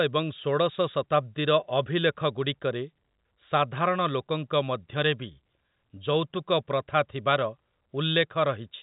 ଏବଂ ଷୋଡ଼ଶ ଶତାବ୍ଦୀର ଅଭିଲେଖଗୁଡ଼ିକରେ ସାଧାରଣ ଲୋକଙ୍କ ମଧ୍ୟରେ ବି ଯୌତୁକ ପ୍ରଥା ଥିବାର ଉଲ୍ଲେଖ ରହିଛି